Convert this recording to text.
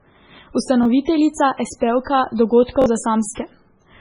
Ustanoviteljica, espejevka Dogodkov za samske.